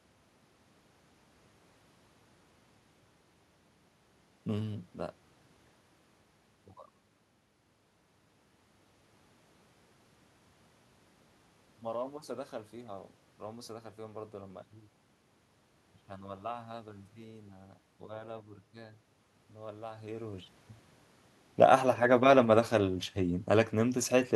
مم، لا مروان موسى دخل فيها مروان موسى دخل فيهم برضه لما قال مش هنولعها بنزينة ولا بركان نولعها هيروج لا أحلى حاجة بقى لما دخل شاهين قالك نمت صحيت